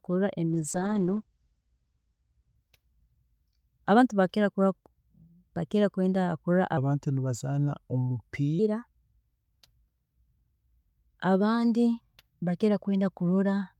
kurola nkemizaano, abandi bakira kwenda kurola nkemipiira, abandi bakira kwenda kurola